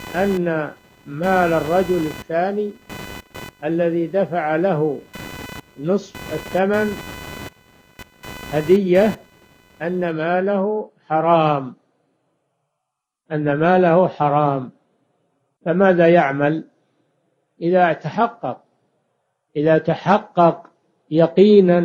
أن مال الرجل الثاني الذي دفع له نصف الثمن هدية أن ماله حرام أن ماله حرام فماذا يعمل إذا تحقق إذا تحقق يقينا